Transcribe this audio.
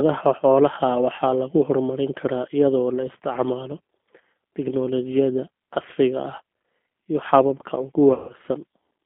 xoolaha waxa lagu horumarin karaa iyadoo la isticmaalo tignoolajiyada casriga ah iyo hababka ugu wanaagsan.